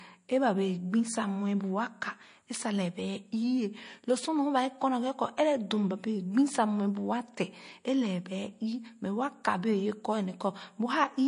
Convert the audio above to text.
e ba wɛɛ gbo sa mue by wa ka e sa lɛɛ bee ii-ye la su nyoba a kɔ naghe kɔ ɛrɛ dum ba bee gbu sa mue bu wa te e lɛɛ be ii mɛ wa kee ye kɔr ne kɔ wa